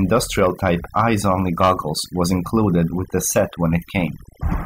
industrial-type eyes-only goggles was included with the set when it came.